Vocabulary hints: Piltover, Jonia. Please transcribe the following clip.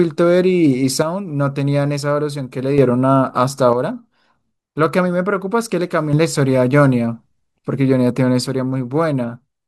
Piltover y, y Sound no tenían esa evolución que le dieron a- hasta ahora. Lo que a mí me preocupa es que le cambien la historia a Jonia, porque Jonia tiene una historia muy buena.